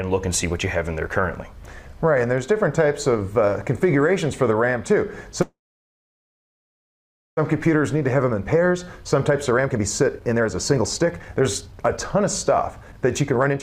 and look and see what you have in there currently Right, and there's different types of uh, configurations for the RAM too. Some computers need to have them in pairs. Some types of RAM can be sit in there as a single stick. There's a ton of stuff that you can run into